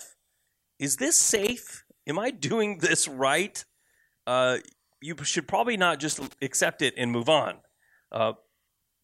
is this safe? am I doing this right? Uh, you should probably not just accept it and move on. Uh,